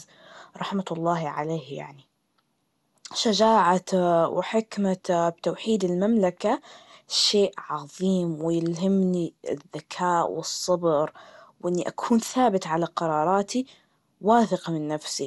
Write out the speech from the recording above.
رحمة الله عليه يعني, شجاعته, وحكمته بتوحيد المملكة, شيء عظيم ويلهمني الذككاء والصبر, واني أكون ثابت على قراراتي, واثق من نفسي,